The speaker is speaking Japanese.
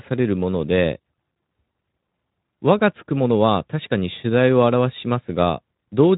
されるもので、和がつくものは確かに主題を表しますが、同